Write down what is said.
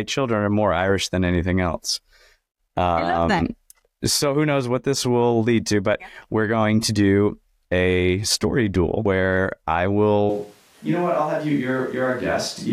children are more Irish than anything else. Um, I love um, that. So who knows what this will lead to? But yeah. we're going to do a story duel where I will. You know what? I'll have you. You're you're our guest.